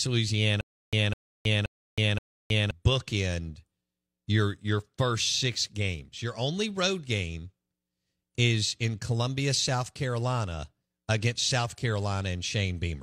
Louisiana bookend your your first six games. Your only road game is in Columbia, South Carolina, against South Carolina and Shane Beamer.